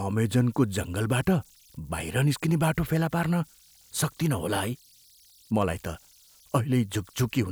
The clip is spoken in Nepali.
अमेजनको जङ्गलबाट बाहिर निस्किने बाटो फेला पार्न सक्तिनँ होला है। मलाई त अहिल्यै झुकझुकी हुन